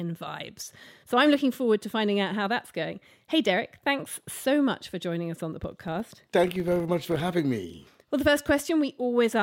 vibes. So I'm looking forward to finding out how that's going. Hey, Derek, thanks so much for joining us on the podcast. Thank you very much for having me. Well, the first question we always